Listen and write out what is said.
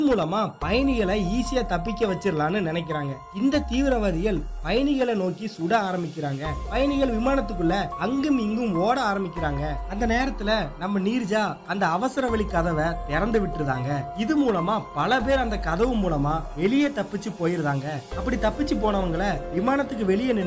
மூலமா பயணிகள் பயணிகளை ஈஸியா தப்பிக்க வச்சிடலான்னு நினைக்கிறாங்க இந்த தீவிரவாதிகள் பயணிகளை நோக்கி சுட ஆரம்பிக்கிறாங்க பயணிகள் விமானத்துக்குள்ள அங்கும் இங்கும் ஓட ஆரம்பிக்கிறாங்க அந்த நேரத்துல நம்ம நீர்ஜா அந்த அவசர வழி கதவை திறந்து விட்டுருதாங்க இது மூலமா பல பேர் அந்த கதவு மூலமா வெளியே தப்பிச்சு போயிருந்தாங்க அப்படி தப்பிச்சு போனவங்கள விமானத்துக்கு வெளியே